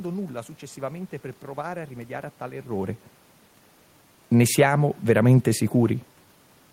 nulla successivamente per provare a rimediare a tale errore. Ne siamo veramente sicuri?